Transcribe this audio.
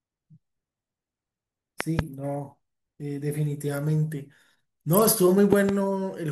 Sí, no, eh, definitivamente. No, estuvo muy bueno el